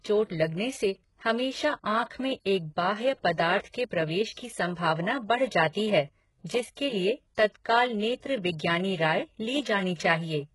चोट लगने से हमेशा आंख में एक बाह्य पदार्थ के प्रवेश की संभावना बढ़ जाती है, जिसके लिए तत्काल नेत्र विज्ञानी राय ली जानी चाहिए।